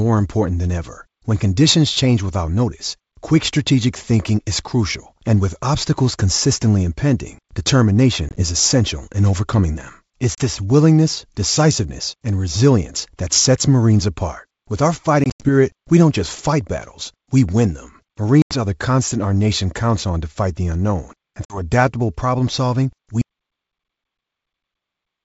more important than ever. When conditions change without notice, quick strategic thinking is crucial, and with obstacles consistently impending, determination is essential in overcoming them. It's this willingness, decisiveness, and resilience that sets Marines apart. With our fighting spirit, we don't just fight battles, we win them. Marines are the constant our nation counts on to fight the unknown. And adaptable problem solving, we